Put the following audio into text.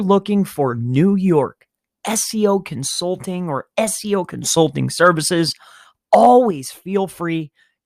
looking for New York SEO consulting or SEO consulting services, always feel free.